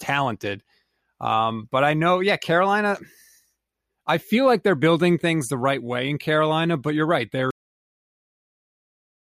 talented. Um, but I know, yeah, Carolina, I feel like they're building things the right way in Carolina, but you're right. There